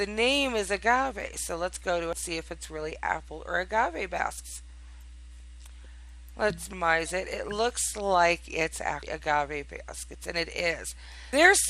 name is agave. So let's go to it. Let's see if it's really apple or agave baskets. Let's minimize it. It looks like it's actually agave baskets, and it is. They're